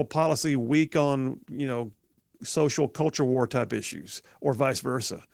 policy, weak on, you know, social culture war type issues or vice versa.